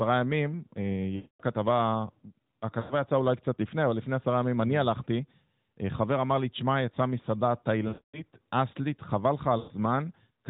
ימים כתבה, הכתבה יצאה אולי קצת לפני, אבל לפני עשרה ימים אני הלכתי. אה, חבר אמר לי, תשמע, יצא מסעדה תאילנדית, אסלית, חבל לך על הזמן.